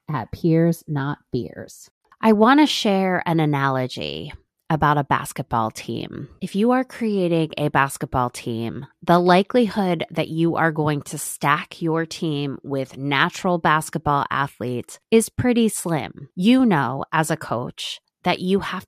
at Peers Not Fears. I want to share an analogy about a basketball team. If you are creating a basketball team, the likelihood that you are going to stack your team with natural basketball athletes is pretty slim. You know, as a coach, that you have